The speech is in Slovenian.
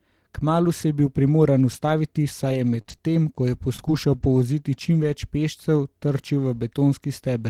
Kmalu se je bil primoran ustaviti, saj je med tem, ko je poskušal povoziti čim več pešcev, trčil v betonski steber.